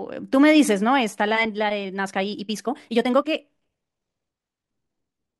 o- tú me dices, ¿no? Está la, de- la de Nazca y, y Pisco, y yo tengo que,